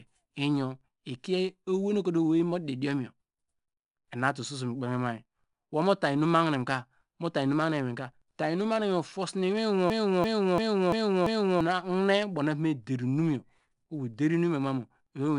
iyor ikie ewei nu ekotumu ewei nu me di idiom yor erutu soso mi kpe kpini mi womu ta inum mahineka ta inum machine yor tosine iwin yor mahine uboonu eva meder inum yir oho uder inium yor ma mu ewei